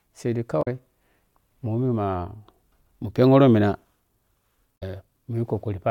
sai dai kawai mhommi ma mu pheghuru mna eh mu yi kokari